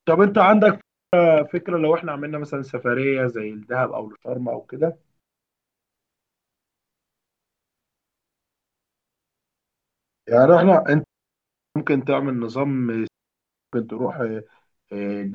طب انت عندك فكره فكره لو احنا عملنا مثلا سفريه زي الدهب او الشرم او كده يعني احنا انت يمكن تعمل نظام يمكن تروح اه، اه،